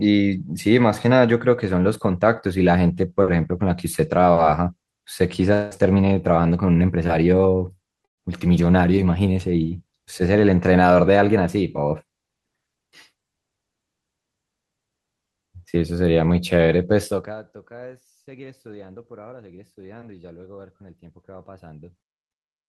Y sí, más que nada yo creo que son los contactos y la gente, por ejemplo, con la que usted trabaja. Usted quizás termine trabajando con un empresario multimillonario, imagínese, y usted ser el entrenador de alguien así. Por sí, eso sería muy chévere. Pues toca, toca es seguir estudiando por ahora, seguir estudiando y ya luego ver con el tiempo qué va pasando.